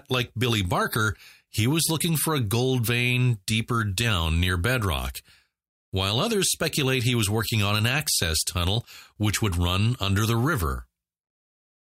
like Billy Barker, he was looking for a gold vein deeper down near bedrock, while others speculate he was working on an access tunnel which would run under the river.